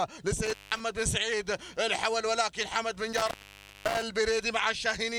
للسيد محمد بن سعيد الحول ولكن حمد بن البريدي مع الشاهينية